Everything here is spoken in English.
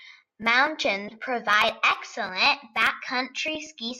Mountains provide excellent back country ski